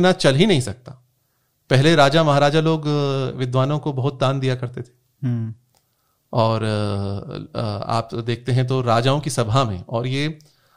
बिना चल ही नहीं सकता पहले राजा महाराजा लोग विद्वानों को बहुत दान दिया करते थे हम्म। और आप तो देखते हैं तो राजाओं की सभा में और ये